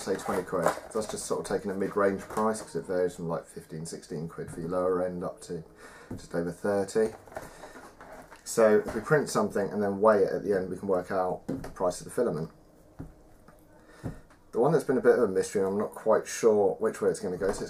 say, 20 quid. That's just sort of taking a mid-range price because it varies from like 15, 16 quid for your lower end up to just over 30. So if we print something and then weigh it at the end, we can work out the price of the filament. The one that's been a bit of a mystery, and I'm not quite sure which way it's going to go, so it's